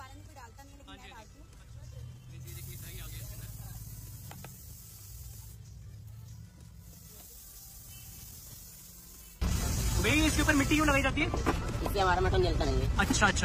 में कोई डालता नहीं लेकिन हाँ मैं हाँ डालती हूँ भाई इसके ऊपर मिट्टी क्यों लगाई जाती है इसलिए हमारा मटन जलता नहीं है अच्छा अच्छा